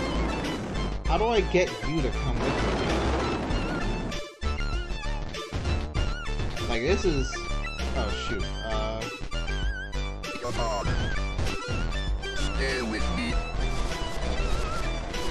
How do I get you to come with me? Like, this is... Oh, shoot. Uh... Come on. Stay with me.